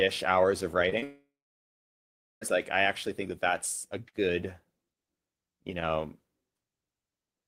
ish hours of writing, Like I actually think that that's a good, you know,